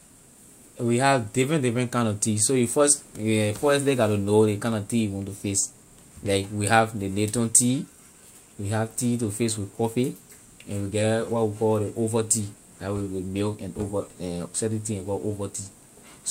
we have different different kind of tea so you first yeah firstly gatto know ley kind na tea you want to fix like we have ley lipton tea we have tea to fix with coffee and we get what we call ley oval tea that with the milk and oval and certain thing ley call oval tea